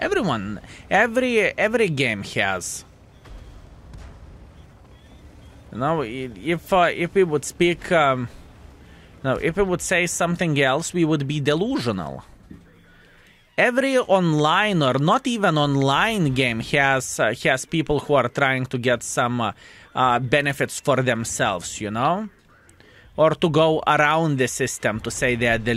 Everyone. Every every game has. You know, if uh, if we would speak, um, no, if we would say something else, we would be delusional every online or not even online game has uh, has people who are trying to get some uh, uh, benefits for themselves, you know, or to go around the system to say they are the